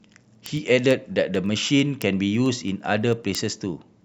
he added that the machine can be used in other places too